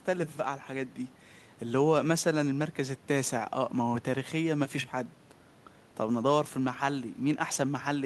بقى على الحاجات دي اللي هو مثلا المركز التاسع اه ما هو تاريخيا ما فيش حد طب ندور في المحلي مين احسن محلي